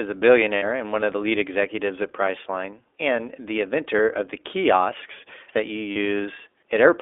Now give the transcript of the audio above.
is a billionaire and one of the lead executives at Priceline and the inventor of the kiosks that you use at